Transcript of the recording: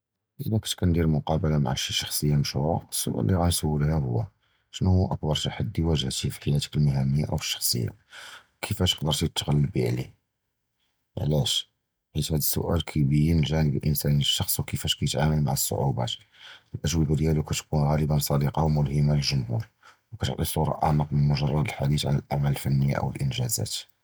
אִלַא קִנְת קַאנְדִיר מֻקָּאאַבַּלָה מִע שִי שַחְסִיָּה מַשְהוּרָה, אִל-סְוַאל לִי גַאנְסוּלְה הוּוּ שְנּו הוּוּ אַכְבַּר תַּחַ'דִי וַאגְ'הְתִּיה פִי חַיַּאתְכּ אִל-מִهِנִיָּה אוּ אִל-פְרְסוֹנִיָּה? כִּיפַאש קִדְרְתִי תִּתְעַלְבִּי עָלֵיהָ?, עַלַאש חִית הַדִּי אִל-סְוַאל קִיְבִּין אִל-גַ'נְב אִל-אִנְסָאנִי שִיַּל שִי וְכִיפַאש קִיְתְעַאמַל מَع אִל-צּוּעוּבּוּת, אִל-אַגְּווַابּ דִיַּלְהוּם קִתְּקוּן גַ'לְבָּאן צַ'דִיקָה וּמְלְהִימָה לִל-גּוּמוּר וְקִתְּעְטִי סוּרָה אַעְמַק מִן מֻג'רָד אִל-חִדּוּת עַלַע אִל-עֻמַּל אִל-פְנִי אוּ אִל-אִנְגִ'אזָאת.